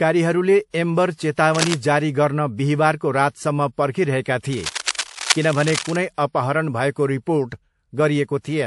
अधिकारीहरूले एम्बर चेतावनी जारी गर्न बिहीबारको रातसम्म पर्खिरहेका थिए किनभने कुनै अपहरण भएको रिपोर्ट गरिएको थिएन।